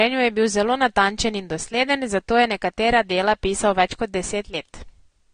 je bil zelo natančen in dosleden, zato je nekatera dela pisal več kot deset let.